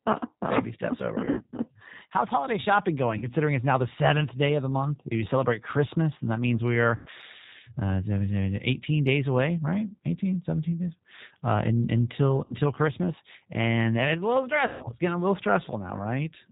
baby steps over here. How's holiday shopping going, considering it's now the seventh day of the month? If you celebrate Christmas, and that means we are uh, 18 days away, right? 18, 17 days uh, until until Christmas. And, and it's a little stressful. It's getting a little stressful now, right?